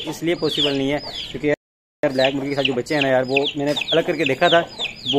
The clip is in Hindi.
इसलिए पॉसिबल नहीं है क्योंकि यार ब्लैक मुर्गी के साथ जो बच्चे हैं ना यार वो मैंने अलग करके देखा था